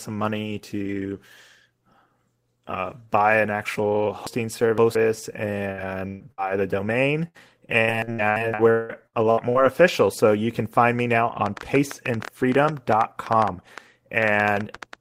some money to uh, buy an actual hosting service and buy the domain. And now we're a lot more official. So you can find me now on paceandfreedom.com and